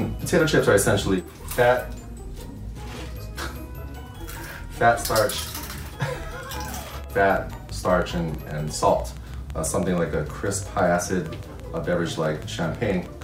potato chips are essentially fat, fat starch, fat, starch, and, and salt. Uh, something like a crisp, high acid a uh, beverage like champagne